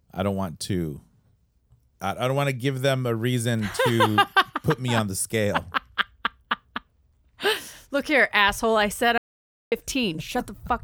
I don't want to. I, I don't want to give them a reason to put me on the scale. Look here, asshole. I said 215. Shut the fuck